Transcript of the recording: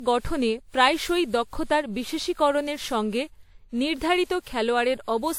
গঠনে প্রায়শই দক্ষতার বিশেষীকরণের সঙ্গে নির্ধারিত খেলোয়াড়ের অবস্থান